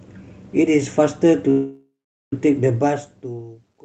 it is faster to take the bus to Coziee Lodge